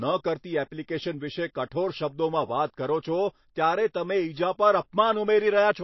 ન કરતી એપ્લિકેશન વિશે કઠોર શબ્દોમાં વાત કરો છો, ત્યારે તમે ઈજા પર અપમાન ઉમેરી રહ્યા